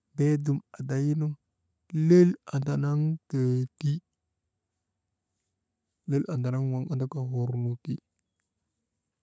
beedum adaynu lel andanaŋ tee ti, lel andanaŋ waŋ andaka hornu ti,